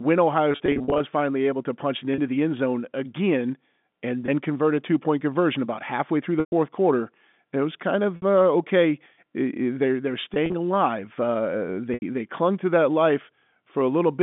when Ohio State was finally able to punch it into the end zone again, and then convert a two point conversion about halfway through the fourth quarter. it was kind of uh, okay. They're they're staying alive. Uh, they they clung to that life for a little